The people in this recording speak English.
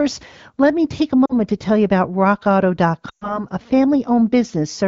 first, let me take a moment to tell you about rockauto.com, a family owned business serving